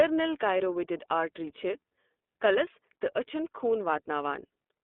Internal carotid artery چھِ کَلس تہٕ أچھَن خوٗن واتناوان.